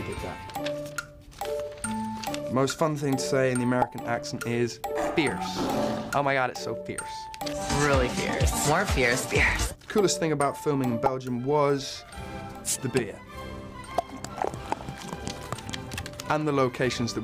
did that. The most fun thing to say in the American accent is fierce. Oh my god, it's so fierce. Really fierce. More fierce. Fierce. Coolest thing about filming in Belgium was the beer. And the locations that